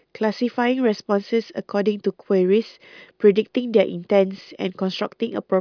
classifying responses according to queries predicting their intents and constructing